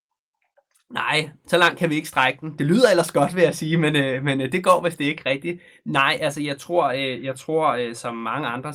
Nej, så langt kan vi ikke strække den. Det lyder ellers godt, vil jeg sige, men, øh, men øh, det går, hvis det ikke rigtigt. Nej, altså jeg tror, øh, jeg tror øh, som mange andre